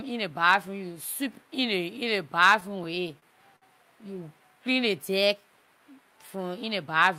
in the bathroom- you sweep in the bathroom with it, you clean the dirt from in the bathroom.